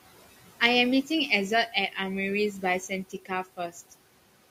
I am meeting Ezzard at Amaris By Santika first